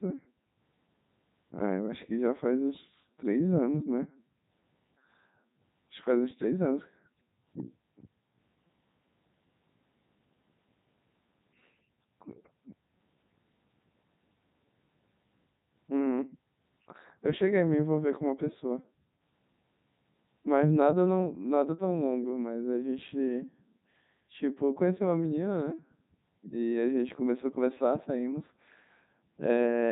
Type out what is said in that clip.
Ah, eu acho que já faz uns três anos, né? Acho que faz uns três anos. Hum. Eu cheguei a me envolver com uma pessoa. Mas nada não, nada tão longo, mas a gente Tipo, eu conheci uma menina, né? E a gente começou a conversar, saímos. É,